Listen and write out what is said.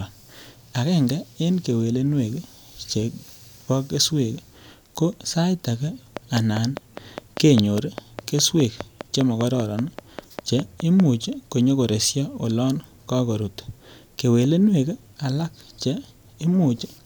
agenge en kewelinwek chebo keswek ko sait ake ko anan kenyor keswek chemo karoron Che Imuch koresyo olon ko korut kewelinwek alak Che Imuch